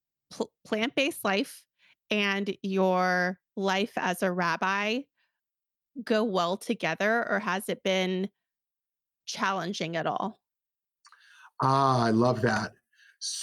pl- plant-based life and your life as a rabbi go well together or has it been challenging at all ah i love that